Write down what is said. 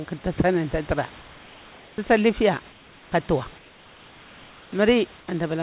ƙeta tasan antu tsa tura tu tsa lifiya ka tuwa miri antu tsa pula